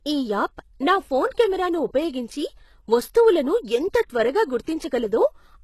ఈ యాప్ నా ఫోన్ కెమెరాను ఉపయోగించి వస్తువులను ఎంత త్వరగా గుర్తించగలదో